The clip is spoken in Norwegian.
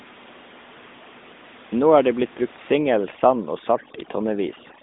Nå er det blitt brukt singel, sand og salt i tonnevis.